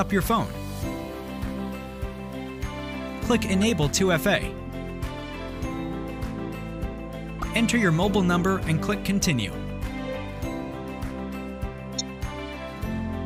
up your phone. Click Enable 2FA. Enter your mobile number and click Continue.